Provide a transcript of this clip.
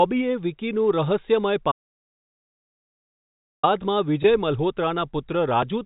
બોબીએ વિકીનું રહસ્યમય બાદમાં વિજય મલ્હોત્રાના પુત્ર રાજુ